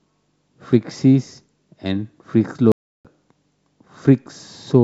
Friskies and Frisolac